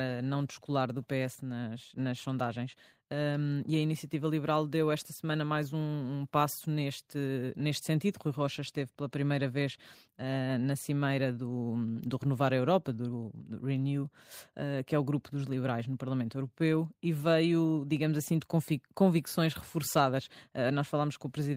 a não descolar do PS nas, nas sondagens. Um, e a Iniciativa Liberal deu esta semana mais um, um, passo neste, neste sentido. Rui Rocha esteve pela primeira vez uh, na cimeira do, do Renovar a Europa, do, do Renew, uh, que é o grupo dos liberais no Parlamento Europeu, e veio, digamos assim, de convic convicções reforçadas. Uh, nós falámos com o presidente